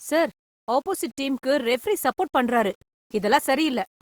Sir, opposite டீம்க்கு referee support பன்றாரு, இதெல்லாம் சரி இல்ல.